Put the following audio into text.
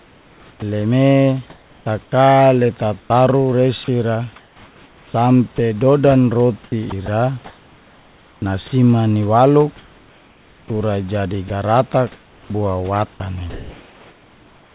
Leme taka le tataru resi ra sampe dodan roti ira nasiman i waluk, tura jadi garatak bua watan nini.